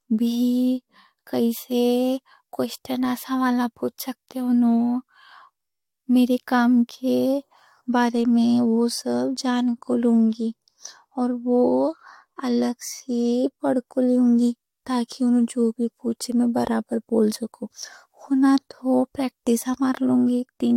بھی کیسے کویسچن سوالا پوچھ سکتے ہونو میرے کام کے بارے میں، وہ سب جانکاری لونگی اور وہ الگ سی پڑھ کے لونگی. تاکہ انہوں جو بھی پوچھیں، میں برابر بول سکوں. پریکٹس کرونگی تین